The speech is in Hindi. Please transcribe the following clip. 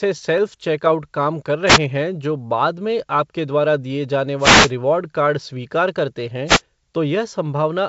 सेल्फ़ चेकआउट काम कर रहे हैं जो बाद में आपके द्वारा दिए जाने वाले रीवार्ड कार्ड स्वीकार करते हैं, तो यह संभावना